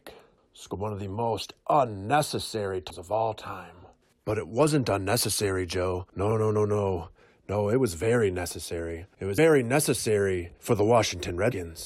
scored one of the most unnecessary of all time. But it wasn't unnecessary, Joe. No, no, no, no, no. No, it was very necessary. It was very necessary for the Washington Redskins